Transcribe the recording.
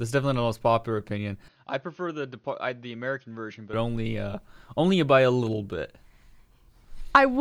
that's definitely not the most popular opinion. I prefer the Depo- I, the American version, but only uh, only by a little bit. I